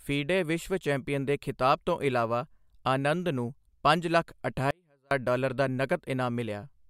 FIDE ਵਿਸ਼ਵ champion ਦੇ ਖ਼ਿਤਾਬ ਤੋਂ ਇਲਾਵਾ, ਆਨੰਦ ਨੂੰ ਪੰਜ ਲੱਖ ਅਠਾਈ ਡਾਲਰ ਦਾ ਨਕਦ ਇਨਾਮ ਮਿਲਿਆ।